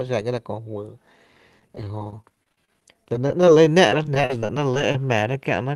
xa ga la köö juyy e jö, la nɇ ‘nɇɇ’ re lɇ náá’ rá’ jnáá’ kiä’náá’